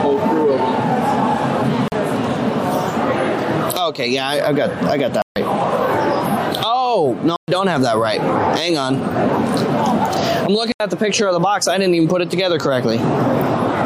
whole crew of them. Okay, yeah, I, I got, I got that right. Oh no, don't have that right. Hang on. I'm looking at the picture of the box. I didn't even put it together correctly.